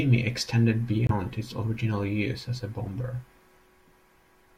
extended beyond its original use as a bomber.